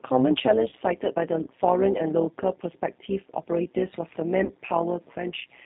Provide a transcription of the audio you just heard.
common challenge cited by the foreign and local prospective operators was the manpower crunch